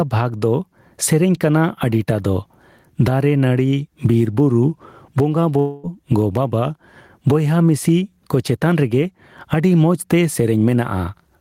ᱵᱷᱟᱜ ᱫᱚ ᱥᱮᱨᱮᱧ ᱠᱟᱱᱟ ᱟᱰᱤᱴᱟ ᱫᱚ ᱫᱟᱨᱮᱼᱱᱟᱹᱲᱤ, ᱵᱤᱨᱼᱵᱩᱨᱩ, ᱵᱚᱸᱜᱟᱼᱵᱳᱨᱳ, ᱜᱚᱼᱵᱟᱵᱟ, ᱵᱚᱭᱦᱟᱼᱢᱤᱥᱤ ᱠᱚ ᱪᱮᱛᱟᱱ ᱨᱮᱜᱮ ᱾ ᱟᱹᱰᱤ ᱢᱚᱡᱽᱛᱮ ᱥᱮᱨᱮᱧ ᱢᱮᱱᱟᱜᱼᱟ